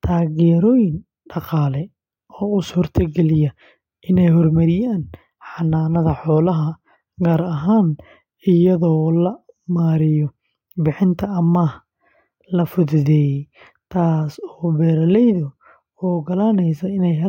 taageerooyin dhaqaale oo u suurtageliya inay horumariyaan xanaanada xoolaha, gaar ahaan iyadoo loo marayo bixinta amaah la fududeeyey, taas oo beeraleyda u ogolaanaysa inay